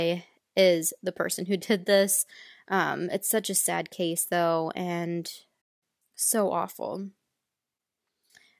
is the person who did this. Um, it's such a sad case, though, and so awful.